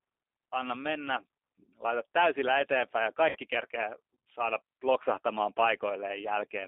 anna mennä, laita täysillä eteenpäin ja kaikki kerkeä saada bloksahtamaan paikoilleen jälkeenpäin.